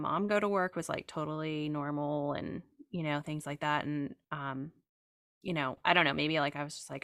mom go to work was like totally normal and, you know, things like that. And, um, you know, I don't know, maybe like I was just like,